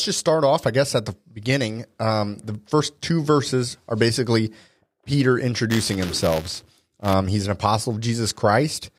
just start off, I guess, at the beginning. Um, the first two verses are basically Peter introducing himself. Um, he's an apostle of Jesus Christ,